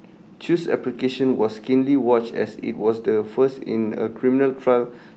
chew's application was keenly watched as IT was the first in A criminal trial